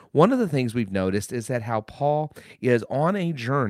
one of the things we've noticed is that how Paul is on a journey